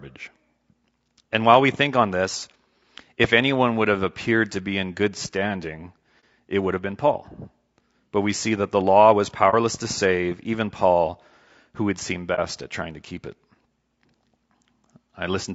garbage. And while we think on this, if anyone would have appeared to be in good standing, it would have been Paul. But we see that the law was powerless to save even Paul, who would seem best at trying to keep it. I listen